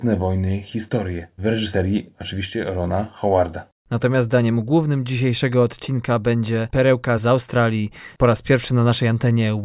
Wojny, Historie. W reżyserii oczywiście Rona Howarda. Natomiast daniem głównym dzisiejszego odcinka będzie perełka z Australii, po raz pierwszy na naszej antenie